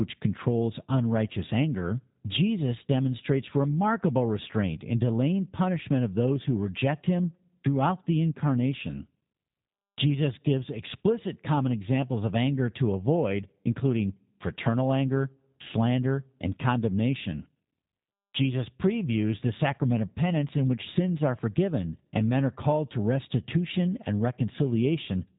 which controls unrighteous anger, Jesus demonstrates remarkable restraint in delaying punishment of those who reject him throughout the incarnation. Jesus gives explicit common examples of anger to avoid, including fraternal anger, slander, and condemnation. Jesus previews the sacrament of penance in which sins are forgiven and men are called to restitution and reconciliation